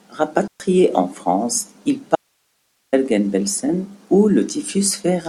Rapatrié en France, il part Bergen-Belsen où le typhus fait